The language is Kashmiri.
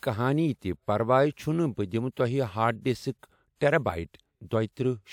کٕہٲنۍ تہِ پرواے چُھنہٕ بہٕ دِمہٕ تۄہہِ ہاڑ ڈِسک ٹیرا بایٹ دۄیہِ ترٕٛہ